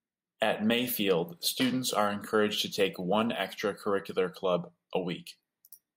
At Mayfield students are encouraged to take one extra curricular club a week.